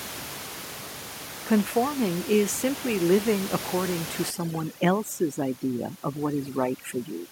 Conforming is simply living according to someone else's idea of what is right for you.